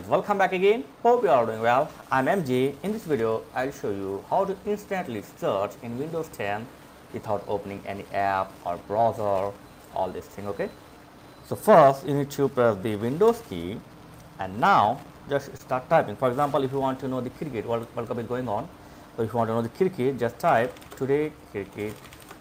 welcome back again. Hope you are doing well. I'm MJ. In this video, I'll show you how to instantly search in Windows 10 without opening any app or browser, all this thing, okay? So first, you need to press the Windows key and now just start typing. For example, if you want to know the cricket, what what is Cup is going on, so if you want to know the cricket, just type today cricket